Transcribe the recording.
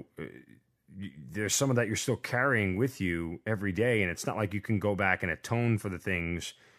uh, there's some of that you're still carrying with you every day. And it's not like you can go back and atone for the things